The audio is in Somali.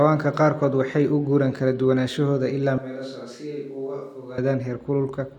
Xayawaanka qaarkood waxay u guuraan kala duwanaanshahooda ilaa meelo sare si ay uga fogaadaan heerkulka